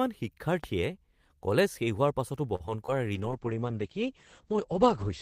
শিক্ষাৰ্থীয়ে কলেজ শেষ হোৱাৰ পাছতো বহন কৰা ঋণৰ পৰিমাণ দেখি মই অবাক